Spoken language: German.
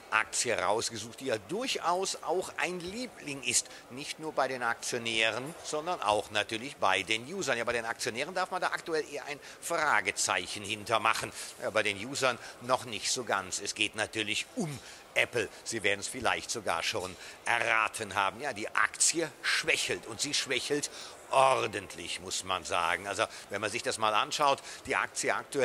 Aktie rausgesucht, die ja durchaus auch ein Liebling ist. Nicht nur bei den Aktionären, sondern auch natürlich bei den Usern. Ja, bei den Aktionären darf man da aktuell eher ein Fragezeichen hintermachen. Ja, bei den Usern noch nicht so ganz. Es geht natürlich um Apple. Sie werden es vielleicht sogar schon erraten haben. Ja, die Aktie schwächelt und sie schwächelt ordentlich, muss man sagen. Also wenn man sich das mal anschaut, die Aktie aktuell